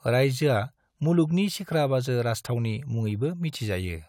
रायजोआ 'मुलुगनि सिख्रा बाजो राजथावनि' मुङैबो मिथिजायो।